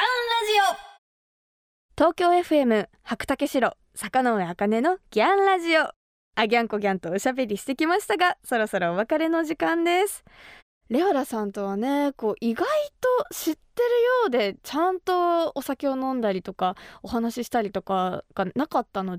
ジオ東京 FM 白竹城坂上茜のギャンラジオあギャンコギャンとおしゃべりしてきましたが、そろそろお別れの時間です。レアラさんとはね、こう意外と知ってるようで、ちゃんとお酒を飲んだりとか、お話ししたりとかがなかったの